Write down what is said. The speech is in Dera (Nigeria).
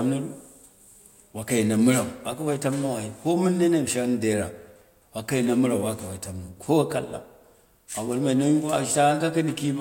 aka wai tam nou ai, komɨn nene shoui dera, bakai na mɨrau waka wai tamnou, ko kaka, au balmai na yugum ashi ta anko kɨn kim